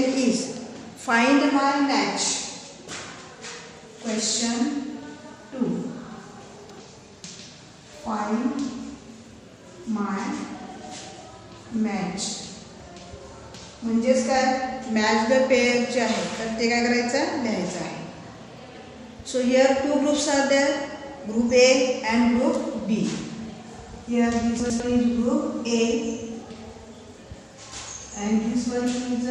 is find my match. Question 2. Find my match. म्हणजेच काय match the pair जे आहे तर ते काय करायचं लिहायचं आहे so here two groups are there group A and group B Here this one is group A and this one is